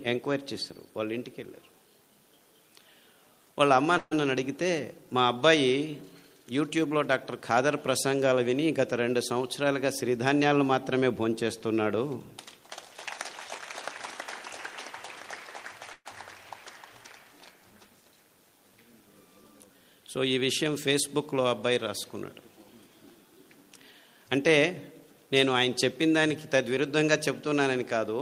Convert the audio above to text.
enquiry చేశారు వాళ్ళ ఇంటికి వెళ్ళారు వాళ్ళ అమ్మ నాన్నని అడిగితే మా అబ్బాయి యూట్యూబ్లో డాక్టర్ ఖాదర్ ప్రసంగాలు విని గత రెండు సంవత్సరాలుగా సిరిధాన్యాలను మాత్రమే భోంచేస్తున్నాడు సో ఈ విషయం ఫేస్బుక్లో అబ్బాయి రాసుకున్నాడు అంటే నేను ఆయన చెప్పిన దానికి తద్విరుద్ధంగా చెప్తున్నానని కాదు